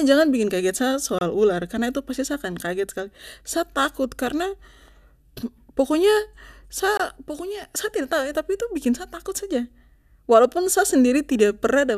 jang bikin kaget sa soal ular sa takut karna pokoknya sa tidak tau pokoknya itu bikin sa takut saja walaupun sa sendiri tidak pernah